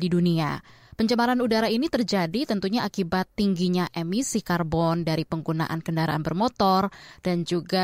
di dunia. Pencemaran udara ini terjadi tentunya akibat tingginya emisi karbon dari penggunaan kendaraan bermotor dan juga